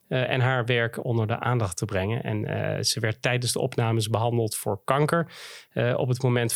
Eh, en haar werk onder de aandacht te brengen. En eh, ze werd tijdens de opnames behandeld voor kanker eh, op het moment